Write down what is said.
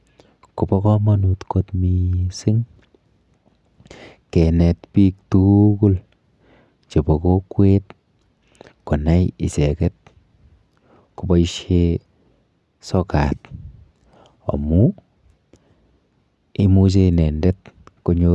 kobokamanut kot mising kenet biik tugul chebo kokwet konai icheget koboisie sokat amu imuchi inendet konyor